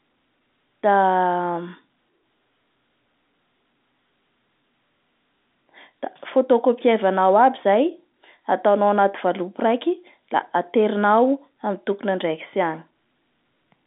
da da photocopie-vanao aby zay la ataoanao anaty vaopy raiky la aterinao amin'ny tomponandraikitsy agny.